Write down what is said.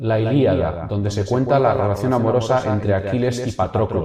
La "Ilíada" donde se cuenta la relación amorosa entre Aquiles y